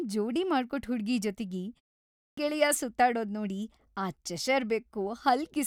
ಜೋಡಿ ಮಾಡ್ಕೊಟ್ ಹುಡ್ಗಿ ಜೊತಿಗೆ ಗೆಳೆಯ ಸುತ್ತಾಡೋದ್ ನೋಡಿ ಆ ಚೆಷರ್ ಬೆಕ್ಕು ಹಲ್ಲ್